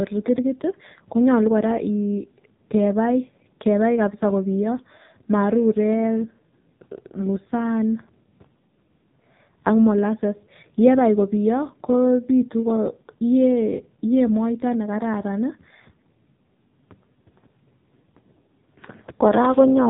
kirgit tii konyolu koraa kebai kebai kabisa kobiyo marurek, lusan ak molasses. Yeka kobiyo kopitu ko iyee iyee moita nekararan nii Koraa konyolu